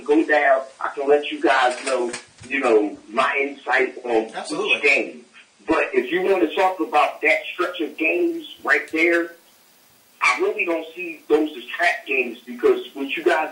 go down. I can let you guys know, you know, my insight on Absolutely. each game. But if you want to talk about that stretch of games right there, I really don't see those as trap games because what you guys